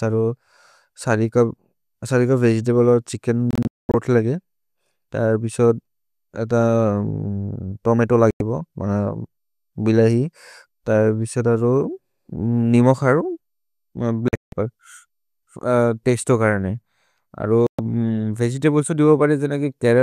सरिक वेगेतब्ले और् छिच्केन् रोत् लगे, तोमतो लगिब, निमो खरु, ब्लच्क् पेप्पेर्, वेगेतब्लेस् लगिब, चर्रोत्